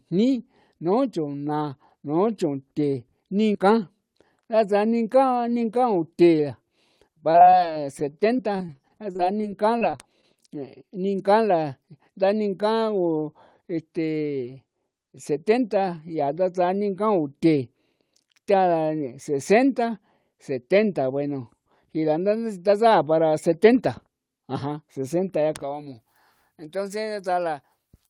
jni, nucho na, nucho the, ninka, ndatsa ninka ninkau the, para setenta a sa ninka la, ninka la, nda ninka o este setenta ya ndatsa ninkau the, tara sesenta setenta bueno irandaa nda tasa para setenta aja sesenta ya acabamos entonces